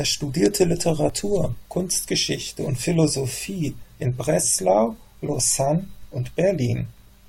studierte Literatur, Kunstgeschichte und Philosophie in Breslau, Lausanne und Berlin.